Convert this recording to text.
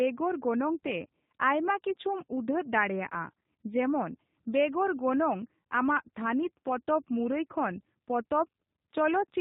ᱵᱮᱜᱚᱨ ᱜᱚᱱᱚᱝ ᱛᱮ ᱟᱭᱢᱟ ᱠᱤᱪᱷᱩᱢ ᱩᱫᱷᱟᱹᱨ ᱫᱟᱲᱮᱭᱟᱜᱼᱟ ᱡᱮᱢᱚᱱ ᱵᱮᱜᱚᱨ ᱜᱚᱱᱚᱝ ᱟᱢᱟᱜ ᱛᱷᱟᱹᱱᱤᱛ ᱯᱚᱛᱚᱵ ᱢᱩᱨᱟᱹᱭ ᱠᱷᱚᱱ ᱯᱚᱛᱚᱵ, ᱪᱚᱞᱚᱛ